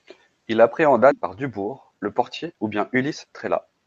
Il appréhenda par Dubourg, le portier ou bien Ulysse Trélat.